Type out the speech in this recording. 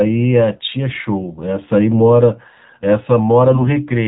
aí é a tia show. Essa aí mora, essa mora no Recreio.